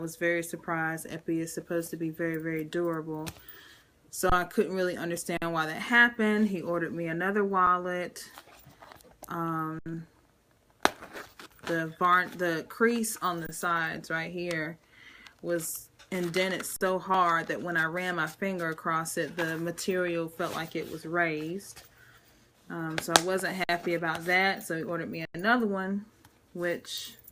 was very surprised. Epi is supposed to be very, very durable. So I couldn't really understand why that happened. He ordered me another wallet. Um, the barn, the crease on the sides right here was indented so hard that when I ran my finger across it, the material felt like it was raised. Um, so I wasn't happy about that. So he ordered me another one which